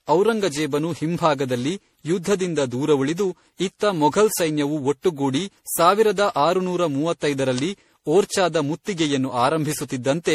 ಔರಂಗಜೇಬನು ಹಿಂಭಾಗದಲ್ಲಿ, ಯುದ್ಧದಿಂದ ದೂರವುಳಿದು, ಇತ್ತ ಮೊಘಲ್ ಸೈನ್ಯವು ಒಟ್ಟುಗೂಡಿ ಸಾವಿರದ ಆರುನೂರ ಮೂವತ್ತೈದರಲ್ಲಿ, ಓರ್ಚಾದ ಮುತ್ತಿಗೆಯನ್ನು ಆರಂಭಿಸುತ್ತಿದ್ದಂತೆ,